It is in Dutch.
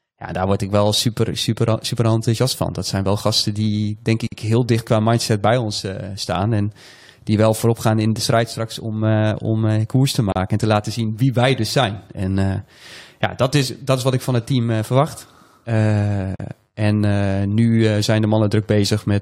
ja, daar word ik wel super, super, super enthousiast van. Dat zijn wel gasten die, denk ik, heel dicht qua mindset bij ons staan. En die wel voorop gaan in de strijd straks om, om koers te maken en te laten zien wie wij dus zijn. En ja, dat is, dat is wat ik van het team verwacht. Eh, en eh, nu eh, zijn de mannen druk bezig met